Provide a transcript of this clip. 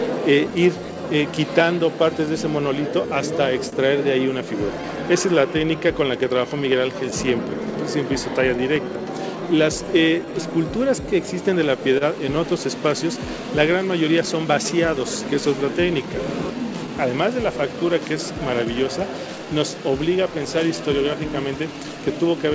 Eh, ir eh, quitando partes de ese monolito hasta extraer de ahí una figura. Esa es la técnica con la que trabajó Miguel Ángel siempre, siempre hizo talla directa. Las eh, esculturas que existen de la piedad en otros espacios, la gran mayoría son vaciados, que es otra técnica. Además de la factura que es maravillosa, nos obliga a pensar historiográficamente que tuvo que haber